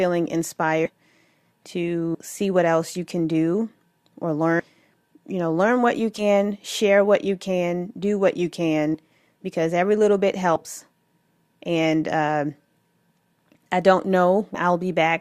feeling inspired to see what else you can do or learn. You know, learn what you can, share what you can, do what you can, because every little bit helps. And uh, I don't know when I'll be back